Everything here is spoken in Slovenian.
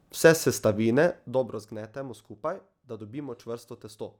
Vse sestavine dobro zgnetemo skupaj, da dobimo čvrsto testo.